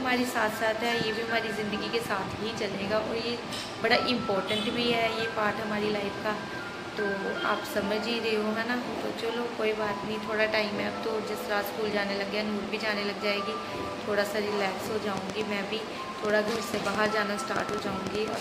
हमारे साथ साथ है ये भी हमारी ज़िंदगी के साथ ही चलेगा और ये बड़ा इम्पोर्टेंट भी है ये पार्ट हमारी लाइफ का तो आप समझ ही रहे हो है ना तो चलो कोई बात नहीं थोड़ा टाइम है अब तो जिस रात स्कूल जाने लग गया नूर भी जाने लग जाएगी थोड़ा सा रिलैक्स हो जाऊंगी मैं भी थोड़ा घर से बाहर जाना स्टार्ट हो जाऊंगी